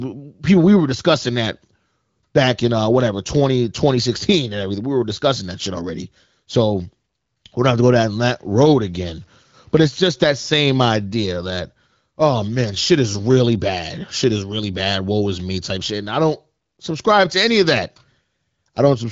people we were discussing that back in uh, whatever 20, 2016 and everything. We were discussing that shit already. So we don't have to go down that road again. But it's just that same idea that, oh man, shit is really bad. Shit is really bad. Woe is me type shit. And I don't subscribe to any of that. I don't